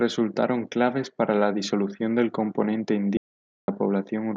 resultaron claves para la disolución del componente indígena la población